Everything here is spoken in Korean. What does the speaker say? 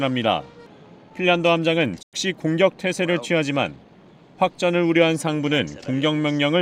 발견합니다. 핀란드 함장은 즉시 공격 태세를 취하지만 확전을 우려한 상부는 공격 명령을